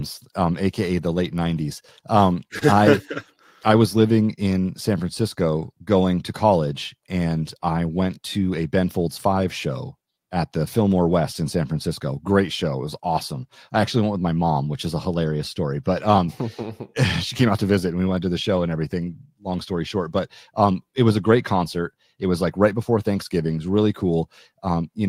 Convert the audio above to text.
um, aka the late '90s, um, I I was living in San Francisco, going to college, and I went to a Ben Folds Five show at the Fillmore West in San Francisco. Great show. It was awesome. I actually went with my mom, which is a hilarious story. But um, she came out to visit and we went to the show and everything long story short, but um, it was a great concert. It was like right before Thanksgiving's really cool. Um, you